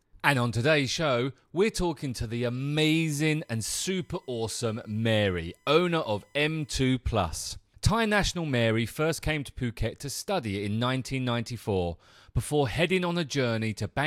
And on today's show, we're talking to the amazing and super awesome Mary, owner of M2 Plus. Thai national Mary first came to Phuket to study in 1994 before heading on a journey to